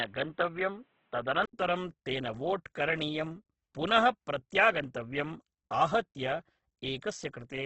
गन्तव्यं तदनन्तरं तेन वोट् करणीयं पुनः प्रत्यागन्तव्यम् आहत्य एकस्य कृते